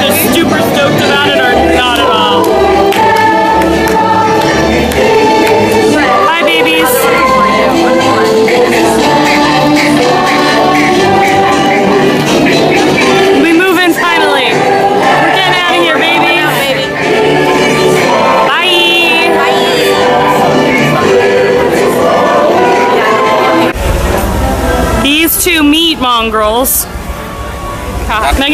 two meat mongrels. God. Megan